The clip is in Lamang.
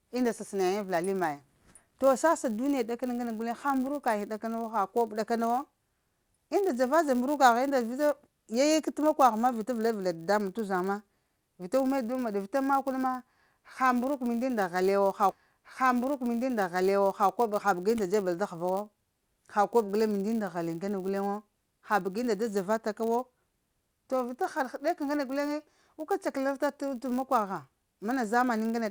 unda sa sənəŋ yayiŋ avəla li mayiŋ to sasa duniya ŋgane dakana ŋgana guleŋ. Ha mbruka yiŋ dakana ha koɓ ɗa kana wo, und dzavadza mbrukagh vita yaya ka t'makwagh ma vita vəlaɗa vəla dadamuŋ t'uzaŋ ma vita wume da wuma ɗe vita makwəɗ ma, ha mbruk m ndunda halaya wi ha koɓu ha bəgunda dzebel da həva wo ha koɓo ngane mən ndu nda halaya wo, ha bəunda da dzavata ka wo. To vita haɗ həɗe ka ŋgana guleŋe, guka cakal afta t'makwa gha mana zamani ŋgane,